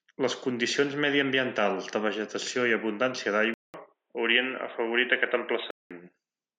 Les condicions mediambientals, de vegetació i abundància d'aigua, haurien afavorit aquest emplaçament.